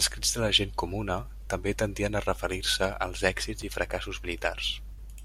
escrits de la gent comuna, també tendien a referir-se als èxits i fracassos militars.